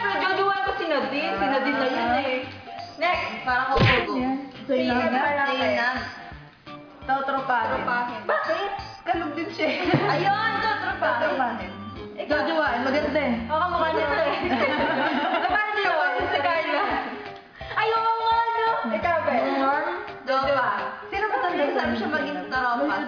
jojoan ko si Nadine. Si Nadine na yun eh. Next! Parang ko pugo. Say na. Say eh. na. Totropahin. Tropahin. Bakit? Kalog din siya. Eh. Ayun, totropahin. Totropahin. Jojoan, maganda eh. Oo, kamukha niya eh. Napasin niyo ako si Carla. Ayaw mo ano? Ikaw, Ben. Norm? Jojoan. Sino ba tanda? Sarap siya maging taropa. Malad